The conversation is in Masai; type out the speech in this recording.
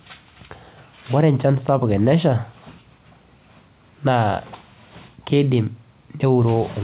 Ore nchaan sapuk eneshaa naa keidiim neuroo